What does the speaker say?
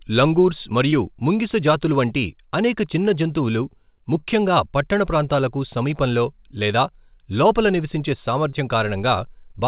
langurs మరియు ముంగిస జాతులు వంటి అనేక చిన్న జంతువులు ముఖ్యంగా పట్టణ ప్రాంతాలకు సమీపంలో లేదా లోపల నివసించే సామర్థ్యం కారణంగా